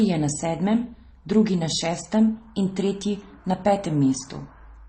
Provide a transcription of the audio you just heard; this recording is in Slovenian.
je na sedmem, drugi na šestem in tretji na petem mestu.